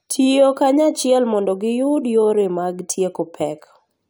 Tiyo kanyachiel mondo giyud yore mag tieko pek.